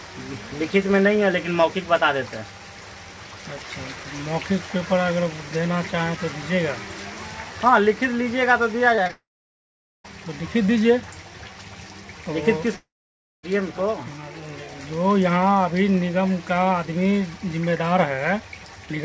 लिखित में नहीं है लेकिन मौखिक बता देते हैं अच्छा मौखिक पेपर अगर देना चाहें तो दीजिएगा हाँ लिखित लीजिएगा तो दिया जाएगा तो लिखित दीजिए तो लिखित किसको डीएम को जो यहाँ अभी निगम का आदमी जिम्मेदार है निगम